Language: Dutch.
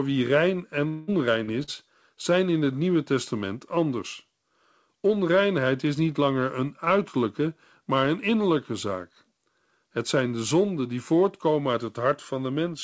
wie rein en onrein is, zijn in het Nieuwe Testament anders. Onreinheid is niet langer een uiterlijke, maar een innerlijke zaak. Het zijn de zonden die voortkomen uit het hart van de mens,